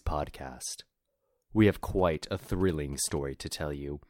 podcast. We have quite a thrilling story to tell you,